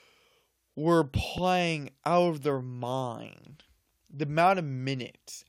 were playing out of their mind. The amount of minutes.